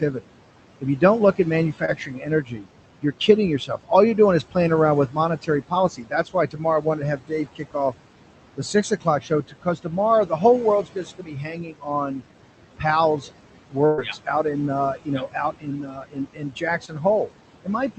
productivity, if you don't look at manufacturing energy, you're kidding yourself. All you're doing is playing around with monetary policy. That's why tomorrow I wanted to have Dave kick off the six o'clock show because tomorrow the whole world's just going to be hanging on Powell's words yeah. out in uh, you know out in uh, in in Jackson Hole. And my point yeah.